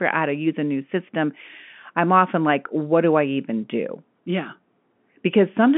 out how to use a new system, I'm often like, what do I even do? Yeah. Because sometimes